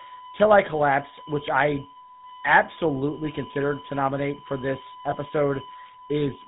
Till I Collapse, which I absolutely considered to nominate for this episode is